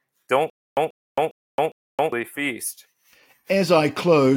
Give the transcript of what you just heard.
don't feast. As I close,